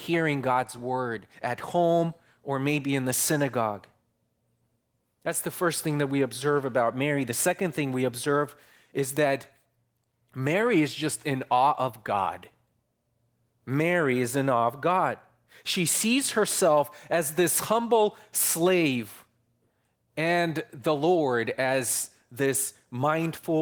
hearing God's word at home or maybe in the synagogue. That's the first thing that we observe about Mary. The second thing we observe is that Mary is just in awe of God. Mary is in awe of God. She sees herself as this humble slave and the Lord as this mindful,